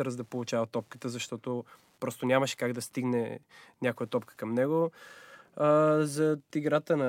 за да получава топката, защото просто нямаше как да стигне някоя топка към него а, за играта